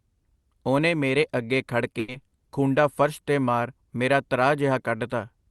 ਉਹਨੇ ਮੇਰੇ ਅੱਗੇ ਖੜਕੇ ਖੂੰਡਾ ਫ਼ਰਸ਼ ਤੇ ਮਾਰ, ਮੇਰਾ ਤ੍ਰਾਹ ਜੇਹਾ ਕੱਢਤਾ.